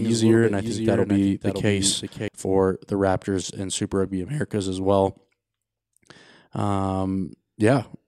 is a little bit easier, and I think that'll be the case for the Raptors and Super Rugby Americas as well. Um, yeah,